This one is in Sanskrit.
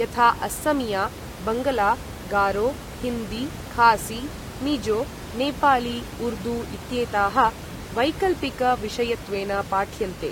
यथा अस्समिया, बङ्ग्ला, गारो, हिन्दी, खासी, मिज़ो, नेपाली, उर्दू इत्येताः वैकल्पिक विषयत्वेन पाठ्यन्ते।